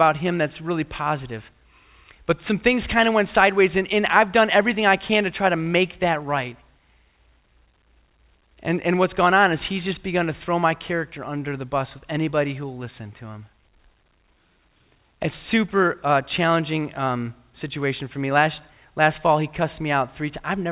about him that's really positive. But some things kind of went sideways, and, and I've done everything I can to try to make that right. And, and what's gone on is he's just begun to throw my character under the bus with anybody who will listen to him. It's super uh, challenging um, situation for me. Last, last fall, he cussed me out three times. I've never